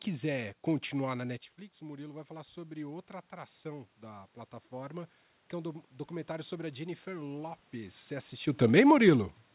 quiser continuar na Netflix, o Murilo vai falar sobre outra atração da plataforma, que é um do documentário sobre a Jennifer Lopes. Você assistiu também, Murilo?